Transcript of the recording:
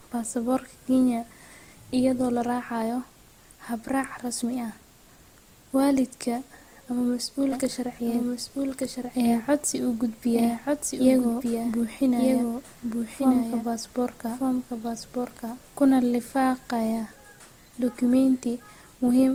basaborka kenya iyago la racayo hab rac muhiim ah walidka ama masulka sharciyeed ee codsi u guud biya iyago buxinaya fomka basaborka, kuna lifaqaya document ti muhiim